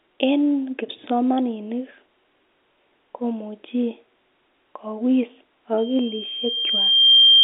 en kipsomaninik komuchi kowis okilishek kwak